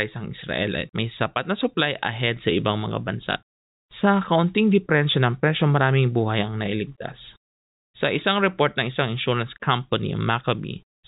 ang Israel at may sapat na supply ahead sa ibang mga bansa. Sa kaunting diferensya ng presyo maraming buhay ang nailigtas. Sa isang report ng isang insurance company, ang Maccabee,